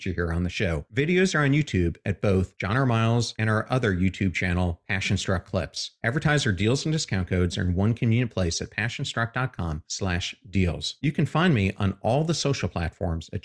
here on the show. Videos are on YouTube at both John R. Miles and our other YouTube channel, Passion Struck Clips. Advertiser deals and discount codes are in one convenient place at passionstruck.com slash deals. You can find me on all the social platforms at